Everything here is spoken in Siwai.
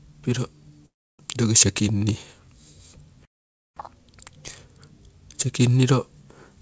piro roki sekingihe, sekingiro